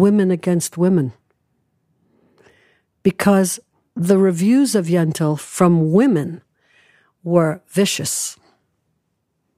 women against women because the reviews of Yentl from women were vicious.